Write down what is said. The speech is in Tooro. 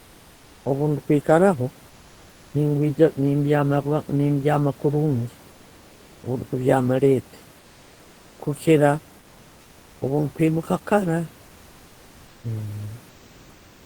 obundikwekaraho, nenkwija, nimbyama kurungi, wenkubyama late kukiira bwenkwimuka kara.